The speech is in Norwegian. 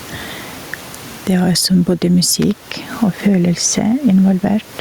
Det har som både musikk og følelse involvert.